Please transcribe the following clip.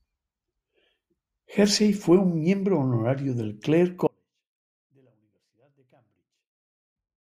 Hersey fue un miembro honorario del Clare